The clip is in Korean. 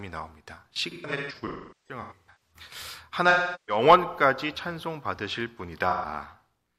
나옵니다. 시간의 축을 설정합니다. 하나님은 영원까지 찬송 받으실 분이다.